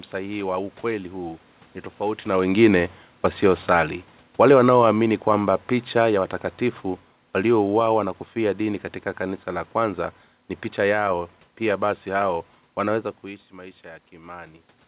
sahihi wa ukweli huu ni tofauti na wengine wasiosali wale wanaoamini kwamba picha ya watakatifu waliouawa na kufia dini katika kanisa la kwanza ni picha yao pia basi hao wanaweza kuishi maisha ya kimani